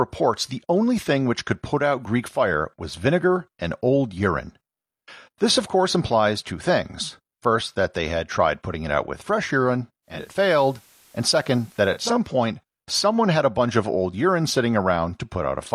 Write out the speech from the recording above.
reports, the only thing which could put out Greek fire was vinegar and old urine. This, of course, implies two things. First, that they had tried putting it out with fresh urine and it failed, and second, that at some point someone had a bunch of old urine sitting around to put out a